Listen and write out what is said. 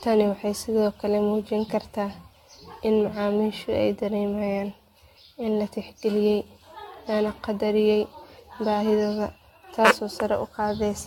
Tani waxay sidoo kale muujin kartaa in macaamiishu ay dareemayaan in la tixgeliyay lana qadariyay baahidooda taasoo sare u qaadaysa